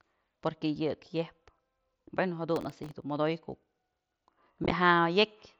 porque yëk yëjpë bueno jadun ëjt's i'ijtyë dun modoyë myaja yëkyë